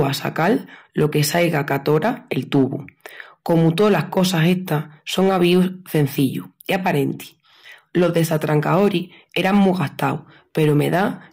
a sacal lo que sea qu'aiga qu'atora el tubu. Comu tolas cosas estas son avíus cenzillus i aparentis. Los desatrancaoris eran mu gastaus peru me da